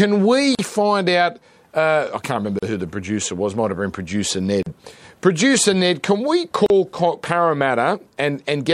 Can we find out? Uh, I can't remember who the producer was, might have been producer Ned. Producer Ned, can we call Parramatta and, and get